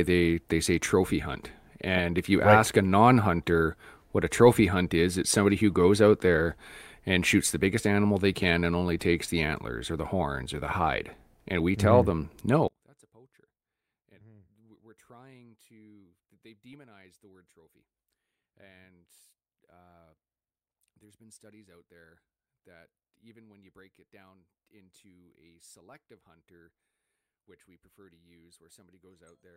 they they say trophy hunt. And if you right. ask a non-hunter what a trophy hunt is, it's somebody who goes out there and shoots the biggest animal they can and only takes the antlers or the horns or the hide. And we tell mm-hmm. them, no, that's a poacher. And mm-hmm. we're trying to, they've demonized the word trophy. And uh, there's been studies out there that even when you break it down into a selective hunter, which we prefer to use, where somebody goes out there